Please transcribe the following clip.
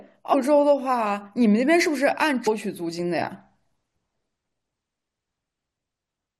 澳洲的话，你们那边是不是按收取租金的呀？